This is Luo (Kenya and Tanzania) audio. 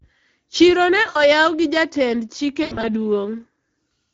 chiro ne oyaw gi jatend chike maduong'